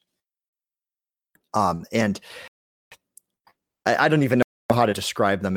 Um and I, I don't even know how to describe them.